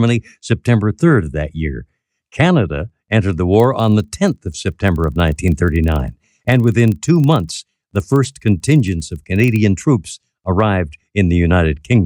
Germany September 3rd of that year. Canada entered the war on the 10th of September of 1939, and within two months, the first contingents of Canadian troops arrived in the United Kingdom.